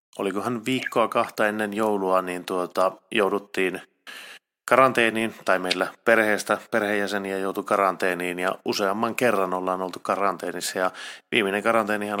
olikohan viikkoa kahta ennen joulua, niin tuota, jouduttiin karanteeniin, tai meillä perheestä perheenjäseniä joutui karanteeniin ja useamman kerran ollaan oltu karanteenissa ja viimeinen karanteenihan